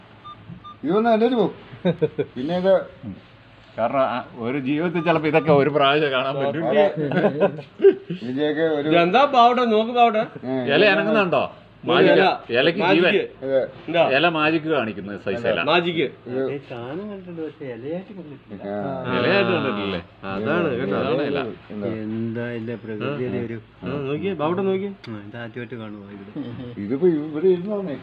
ഇതൊന്നും അല്ലേ പിന്നെ ഇത് കാരണം ഒരു ജീവിതത്തിൽ ചിലപ്പോ ഇതൊക്കെ ഒരു പ്രാവശ്യം കാണാൻ പറ്റും വിജയൊക്കെ ഒരു എന്താ പാവട്ടെ നോക്ക് പാവട്ടെ ഇല ഇറങ്ങുന്നുണ്ടോ ഇലക്ക് ജീവൻ ഇല മാജിക്ക് കാണിക്കുന്നത് സൈസല മാജിക്ക് ഇലയായിട്ട് കണ്ടിട്ടില്ലേ അതാണ് കേട്ടോ അതാണ് ഇല എന്താ ഇല്ല പ്രകൃതിയുടെ ഒരു നോക്കി പാവട്ടെ നോക്കി ആദ്യമായിട്ട് കാണുമോ ഇവിടെ ഇതിപ്പോ ഇവിടെ ഇരുന്നാന്നേ